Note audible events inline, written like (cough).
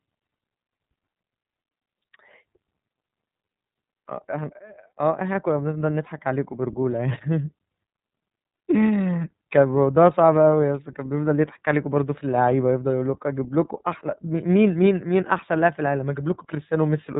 اه احنا اه احنا كنا بنفضل نضحك عليكم برجولة يعني (laughs) (laughs) كان الموضوع صعب قوي يا اسطى كان بيفضل يضحك عليكم برضه في اللعيبه يفضل يقول لكم اجيب لكم احلى مي- مين مين مين احسن لاعب في العالم اجيب لكم كريستيانو وميسي